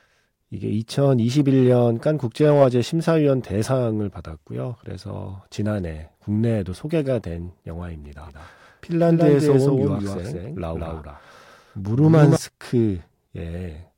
이게 2021년 깐 국제영화제 심사위원 대상을 받았고요. 그래서 지난해 국내에도 소개가 된 영화입니다. 핀란드에서 온 유학생 라우라 무르만스크의